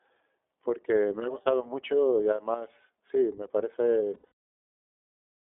porque me ha gustado mucho y además, sí, me parece...